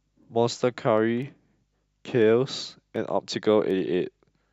monster Curry Kiehl's and Optical eight eight